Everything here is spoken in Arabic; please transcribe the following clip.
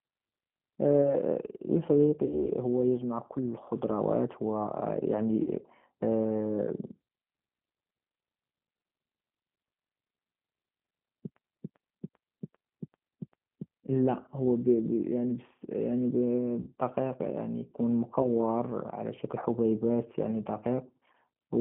آه، يا صديقي هو يجمع كل الخضروات ويعني لا هو ب... ب... يعني بس يعني ب... بالدقيق يعني يكون مكور على شكل حبيبات يعني دقيق و...